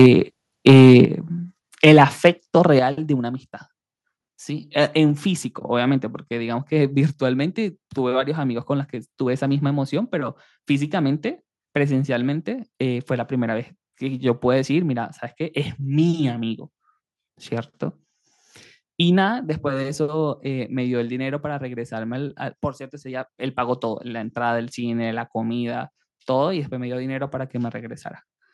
eh, eh, el afecto real de una amistad, ¿sí? Eh, En físico, obviamente, porque digamos que virtualmente tuve varios amigos con los que tuve esa misma emoción, pero físicamente, presencialmente, eh, fue la primera vez que yo puedo decir, mira, ¿sabes qué? Es mi amigo, ¿cierto? Y nada, después de eso eh, me dio el dinero para regresarme. Al, al- por cierto, ese día él pagó todo, la entrada del cine, la comida, todo, y después me dio dinero para que me regresara